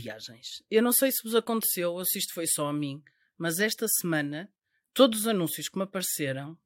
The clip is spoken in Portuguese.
viagens. Eu não sei se vos aconteceu ou se isto foi só a mim, mas esta semana todos os anúncios que me apareceram